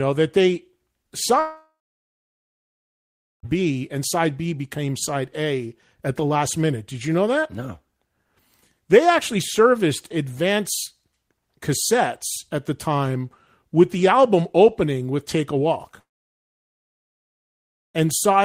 know that they side B and side B became side A at the last minute. Did you know that? No. They actually serviced advance cassettes at the time with the album opening with Take a Walk. And side